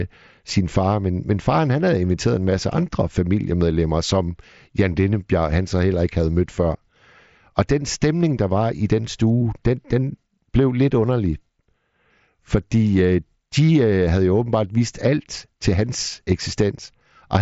sin far. Men, men faren, han havde inviteret en masse andre familiemedlemmer, som Jan Lindebjerg, han så heller ikke havde mødt før. Og den stemning, der var i den stue, den, den blev lidt underlig. Fordi øh, de øh, havde jo åbenbart vist alt til hans eksistens, og